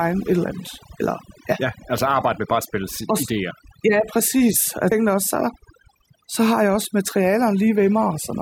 et eller andet. Eller, ja. ja, altså arbejde med brætspillets idéer. Ja, præcis. Og jeg tænkte også, så, så har jeg også materialerne lige ved mig og sådan